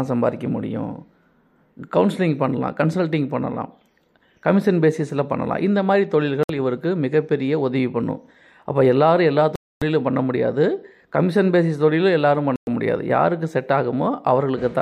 சம்பாதிக்க முடியும் கவுன்சிலிங் பண்ணலாம் கன்சல்ட்டிங் பண்ணலாம் கமிஷன் பேசிஸில் பண்ணலாம் இந்த மாதிரி தொழில்கள் இவருக்கு மிகப்பெரிய உதவி பண்ணும் அப்போ எல்லோரும் எல்லா தொழிலும் பண்ண முடியாது கமிஷன் பேசிஸ் தொழிலும் எல்லாரும் பண்ண முடியாது யாருக்கு செட் ஆகுமோ அவர்களுக்கு